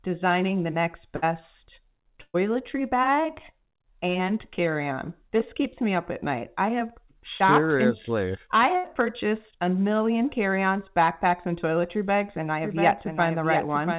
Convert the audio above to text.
designing the next best toiletry bag and carry on. This keeps me up at night. I have shopped. Seriously. And, I have purchased a million carry ons, backpacks, and toiletry bags, and I have yet to find the right one. If